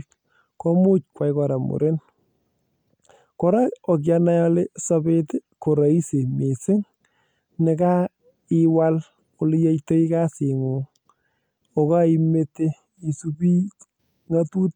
komuch kwai kora muren kora ko kiamuch anai ale sobet ii ko roisi mising ye kaiwal Ole yoitoi kasingung ko korimete ngatutik